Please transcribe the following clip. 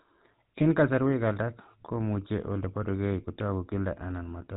Eng' kasarwek alak komuchi ole parukei kotag'u kila anan matag'u